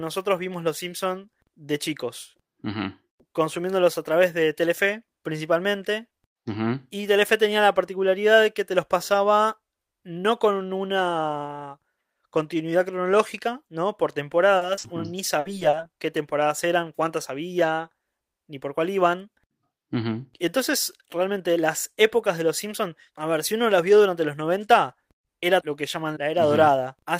nosotros vimos Los Simpson de chicos. Consumiéndolos a través de Telefe, principalmente. Y Telefe tenía la particularidad de que te los pasaba no con una continuidad cronológica, ¿no? Por temporadas. Uno ni sabía qué temporadas eran, cuántas había, ni por cuál iban. Entonces, realmente, las épocas de Los Simpson, a ver, si uno las vio durante los 90, era lo que llaman la era dorada.